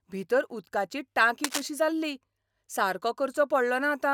भितर उदकाची टांकी कशी जाल्ली. सारको करचो पडलोना आतां?